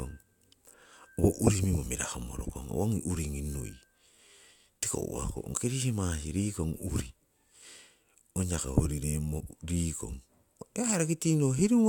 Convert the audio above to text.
owo urii mimmo mirahu morokong ongi uringii nui. Tiko uwako ong kirisimasi rikong urii ong yaki urimimmo rikong, oh aii roki tinong hirungori,